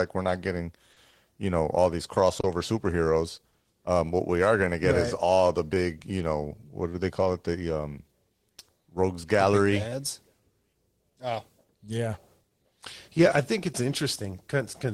like we're not getting, you know, all these crossover superheroes. Um, what we are going to get right. is all the big, you know, what do they call it? The um, Rogues Gallery ads. Oh, yeah. Yeah, I think it's interesting Con-